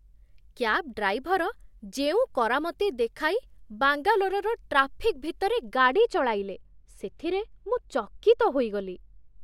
Cab driver ଯେଉଁ କରାମତି ଦେଖାଇ ବାଙ୍ଗାଲୋରରେ ଟ୍ରାଫିକ୍ ଭିତରେ ଗାଡ଼ି ଚଳାଇଲେ, ସେଥିରେ ମୁଁ ଚକିତ ହୋଇଗଲି।